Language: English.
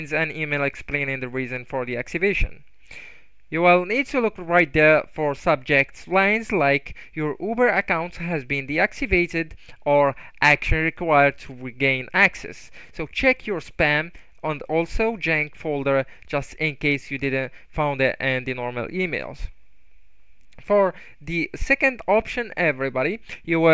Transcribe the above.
an email explaining the reason for the activation. You will need to look right there for subject lines like your Uber account has been deactivated or action required to regain access. So check your spam and also junk folder just in case you didn't found it in the normal emails. For the second option everybody, you will